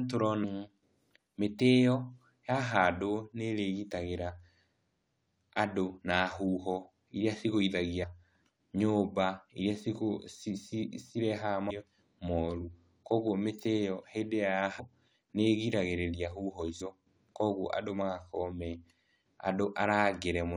nĩtũrona mĩtĩ ĩyo yahandwo nĩrĩgitagĩra andũ na huho iria igũithagia nyũmba iria cirehaga moru koguo mĩtĩ ĩyo hĩndĩ ĩrĩa yahandwo nĩĩgiragĩrĩria huho icio koguo andũ magakorwo mee andũ arangĩre